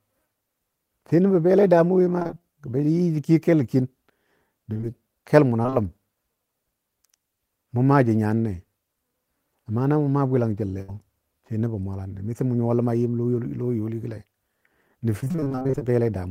Sai nəbɔ bele daa mʊ woi ma gə be jə yɨ jə kiyo kelo kin domin kel mʊnɔ ləm, mu maa jə nyanle. Amma na mu maa bwɨlangjəlle sai nəbɔ mwalanle miso mu nyuwa ləma yɨm lɔ lɔ youligɔle nəfitəmɔ ma miso bele a daa